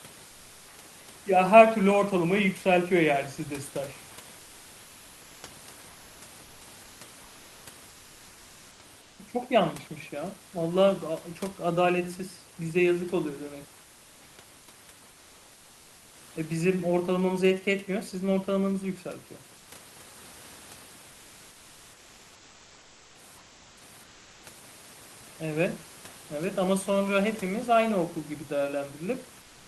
Ya her türlü ortalamayı yükseltiyor yani sizde staj. Çok yanlışmış ya. Vallahi a- çok adaletsiz. Bize yazık oluyor demek. E, bizim ortalamamızı etki etmiyor. Sizin ortalamanızı yükseltiyor. Evet. Evet ama sonra hepimiz aynı okul gibi değerlendirilip